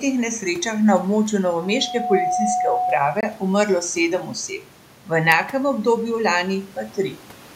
nesrečah na območju novomeške policijske uprave umrlo sedem oseb, v enakem obdobju lani pa tri.